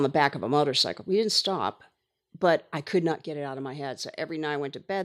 the back of a motorcycle. We didn't stop but I could not get it out of my head. So every night I went to bed,